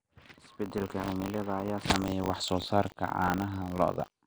Isbeddelka cimilada ayaa saameeya wax soo saarka caanaha lo'da.